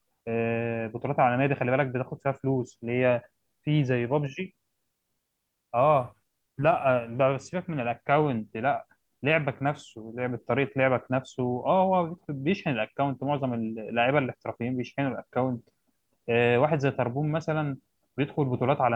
آه، بطولات عالميه دي خلي بالك بتاخد فيها فلوس اللي هي في زي بابجي اه لا آه، بقى سيبك من الاكونت لا لعبك نفسه لعبة طريقة لعبك نفسه اه هو بيشحن الاكونت معظم اللعيبة الاحترافيين بيشحنوا الاكونت آه واحد زي تربون مثلا بيدخل بطولات